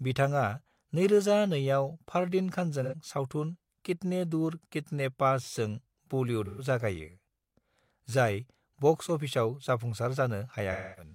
बिथाङा 2002 आव फारदीन खानजों सावथुन कितने दूर कितने पासजों बलीवुडआव जागायो, जाय बक्स अफिसआव जाफुंसार जानो